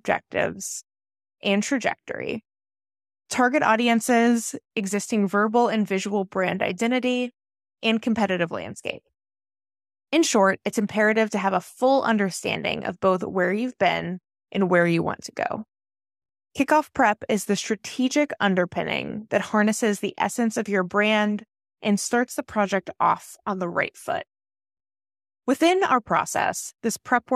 objectives and trajectory, target audiences, existing verbal and visual brand identity, and competitive landscape. In short, it's imperative to have a full understanding of both where you've been and where you want to go. Kickoff prep is the strategic underpinning that harnesses the essence of your brand and starts the project off on the right foot. Within our process, this prep